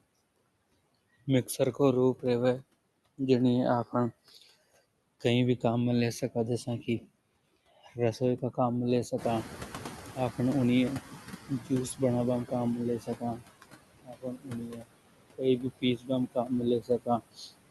मिक्सर को रूप रेवे जीनिये आफ़न कई भी काम ले सका। जसा की रसोई का काम ले सका, आफ़न यूनिये कई भी पिस बा में काम ले सका।